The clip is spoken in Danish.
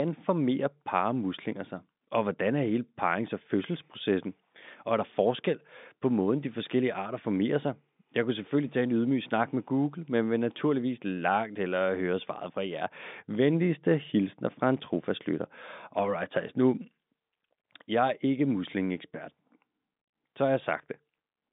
formerer par muslinger sig? Og hvordan er hele parrings- og fødselsprocessen? Og er der forskel på måden, de forskellige arter formerer sig? Jeg kunne selvfølgelig tage en ydmyg snak med Google, men vil naturligvis langt eller at høre svaret fra jer. Venligste hilsner fra en trofast lytter. Alright, Thijs, nu... Jeg er ikke muslingekspert. Så har jeg sagt det.